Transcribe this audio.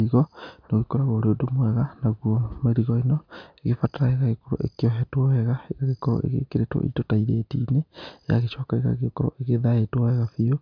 mĩrigo ũrĩgĩkoragwo ũrĩ ũndũ mwega. Naguo mĩrigo ĩno ĩgĩbataraga ĩgagĩkorwo ĩkĩohetwo wega ĩgagĩ korwo ĩgĩkĩrĩtwo indo ta irĩti-inĩ ĩgagĩkorow ĩgĩthaĩtwo wega biũ